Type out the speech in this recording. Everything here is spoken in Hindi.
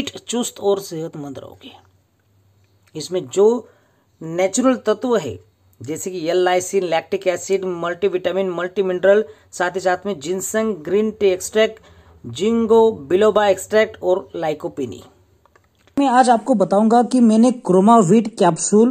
चुस्त और सेहतमंद रहोगे इसमें जो नेचुरल तत्व है जैसे कि L lysine lactic acid multivitamin multi mineral साथ ही साथ में ginseng green tea extract ginkgo biloba extract और लाइकोपिनी मैं आज आपको बताऊंगा कि मैंने क्रोमा वीट कैप्सूल